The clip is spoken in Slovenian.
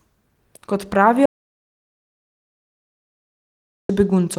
Kot pravijo, beguncev.